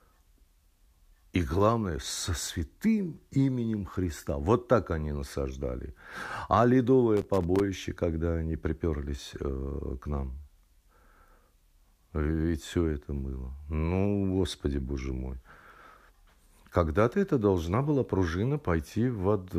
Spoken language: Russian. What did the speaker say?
И главное, со святым именем Христа. Вот так они насаждали. А ледовое побоище, когда они приперлись э, к нам. Ведь все это было. Ну, Господи, Боже мой. Когда-то это должна была пружина пойти в,